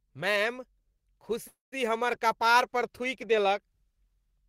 Ma'am, खुशी हमर कपार पर थुकि देलक।